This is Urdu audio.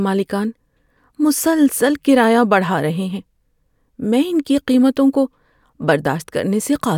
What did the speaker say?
مالکان مسلسل کرایہ بڑھا رہے ہیں، میں ان کی قیمتوں کو برداشت کرنے سے